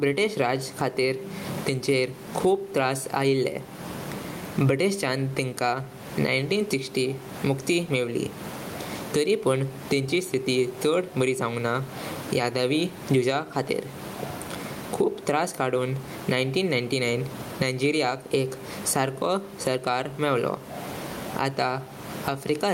British राज खातीर तिंचेऱ खूप त्रास आयलें। ब्रिटिश चां तिंका एकोणिसशें साठ मक्ति मेवली। तरी पण तिंचें स्थिति चड बारी जावुंग ना यादवी जूजा खातीर। खूप त्रास कडून एकोणिसशें नव्यानवे नाइजीरियाक एक सरखो सरकार मेवलो। आत्ता आफ्रिका